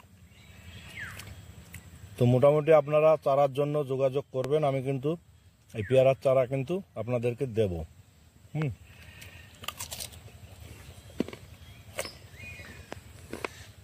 তো মোটামুটি আপনারা চারার জন্য যোগাযোগ করবেন আমি কিন্তু এই পেয়ারার চারা কিন্তু আপনাদেরকে দেব হুম